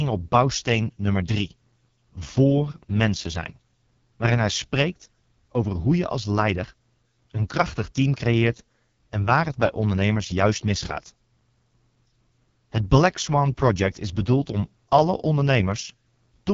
op bouwsteen nummer 3, voor mensen zijn, waarin hij spreekt over hoe je als leider een krachtig team creëert en waar het bij ondernemers juist misgaat. Het Black Swan Project is bedoeld om alle ondernemers